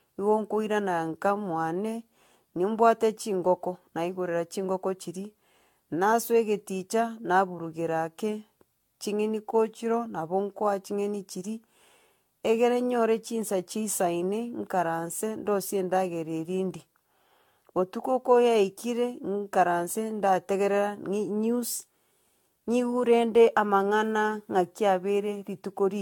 igo nkoirana nka mwane nimbwate chingoko, naigorera chingoko chiria nasoa egeticha naburugera ake ching'eni ko chiroo, nabo nkoaa ching'eni chiria egere nyore chinsa chisaine nkaranse ndosie endagera eria ndie. Botuko ko yaikire, ng'inkaranse ndategerera ni news, nyigwe rende amang'ana ng'aki abeire rituko